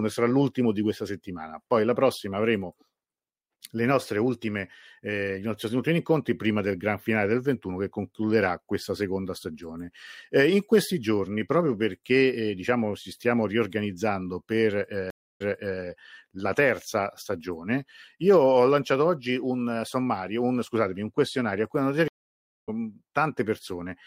sarà l'ultimo di questa settimana. Poi la prossima avremo le nostre ultime, eh, i nostri ultimi incontri prima del gran finale del 21 che concluderà questa seconda stagione. Eh, in questi giorni, proprio perché eh, diciamo ci stiamo riorganizzando per eh, la terza stagione, io ho lanciato oggi un sommario, un, scusatemi, un questionario a cui hanno già tante persone.